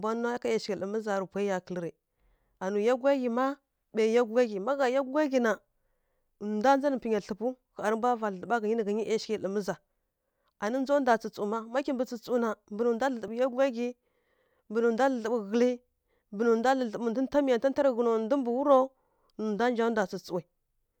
mbwa nwa ká ˈyashigha lǝ miza pwai ya kǝlǝ rǝ. Anuwi yá gudlya ghyi má, ɓai yá gudlya ghyi má gha yá gudlya ghyi na, ndwa ndza nǝ mpǝya thlǝpǝw, ƙha rǝ mbwa va dlǝdlǝɓa ghǝnyi nǝ nyi ˈyashighǝ lǝ miza. Ani ndza ndwa tsǝtsǝw má. Ma kimbǝ tsǝtsǝw na, mbǝ nǝ ndwa dlǝdlǝɓǝ yá gudlyaghyi, mbǝ nǝ ndwa dlǝdlǝɓǝ ghǝlǝ mbǝ nŋdwa dlǝdlǝɓǝ ntǝnta miya ntǝnta rǝ ghǝna ndwi mbǝ wuro, nǝ ndwa nja ndwa tsǝtsǝwi.